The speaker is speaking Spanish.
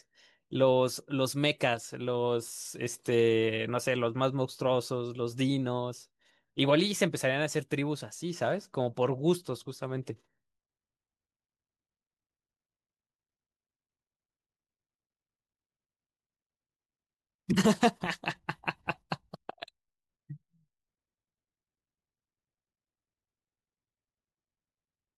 los, los mecas, los, este, no sé, los más monstruosos, los dinos. Igual y se empezarían a hacer tribus así, ¿sabes? Como por gustos, justamente.